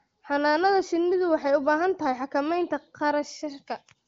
Xannaanada shinnidu waxay u baahan tahay xakamaynta kharashka.